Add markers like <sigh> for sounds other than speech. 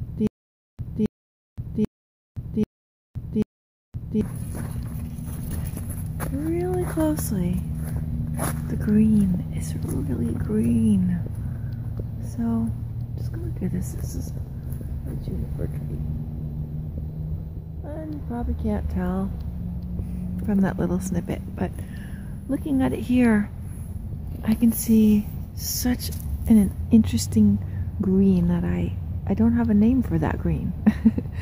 really closely. The green is really green this. This is a juniper tree. And you probably can't tell from that little snippet, but looking at it here, I can see such an interesting green that I, I don't have a name for that green. <laughs>